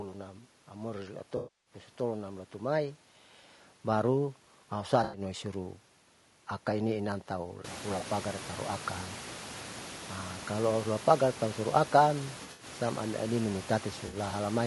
ulunam morilautonda tolunam lotumai, baru ausanituru akainemnam tauhula pagar taruakaam kalo auhula pagar tausuruakaam sam amiaininuti tati sula halamaime